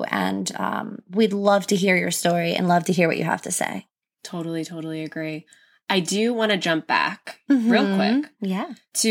And um, we'd love to hear your story and love to hear what you have to say. Totally, totally agree. I do want to jump back mm-hmm. real quick. Yeah.